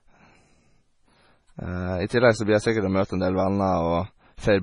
I tillegg så blir jeg sikkert å møte en del venner og feire